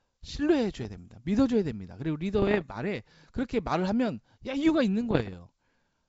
신뢰해줘야 됩니다. 믿어줘야 됩니다. 그리고 리더의 말에 그렇게 말을 하면 야 이유가 있는 거예요.